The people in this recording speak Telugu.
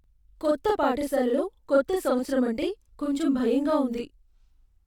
కొత్త పాఠశాలలో కొత్త సంవత్సరం అంటే కొంచెం భయంగా ఉంది.